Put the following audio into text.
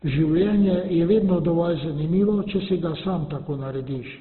Življenje je vedno dovolj zanimivo, če si ga sam tako narediš.